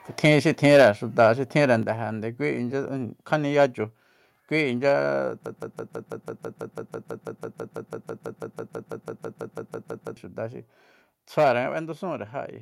tjin xi tjinre xuta xitjinre ndejende kui kjaniya chu kuin inchya xuta xi tsjuare nga b'endusunre ja ayi